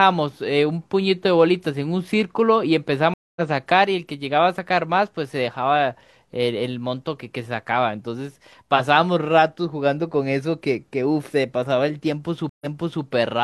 dejamos eh, un puñito de bolitas en un círculo y empezamos a sacar y el que llegaba a sacar más pues se dejaba el, el monto que, que sacaba. Entonces pasábamos ratos jugando con eso que, que uff, se pasaba el tiempo súper